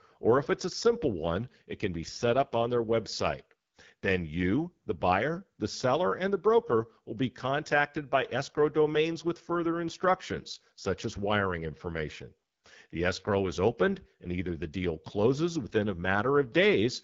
or if it's a simple one, it can be set up on their website. Then you, the buyer, the seller, and the broker will be contacted by escrow domains with further instructions, such as wiring information. The escrow is opened, and either the deal closes within a matter of days